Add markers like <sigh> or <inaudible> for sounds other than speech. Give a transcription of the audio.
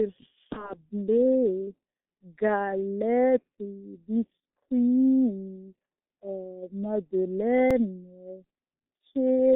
iry sablé, galety, biscuits, <hesitation> madeleine, cake,